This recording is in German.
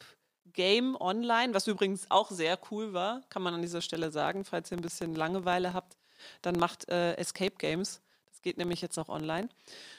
Game online, was übrigens auch sehr cool war, kann man an dieser Stelle sagen. Falls ihr ein bisschen Langeweile habt, dann macht äh, Escape Games. Das geht nämlich jetzt auch online.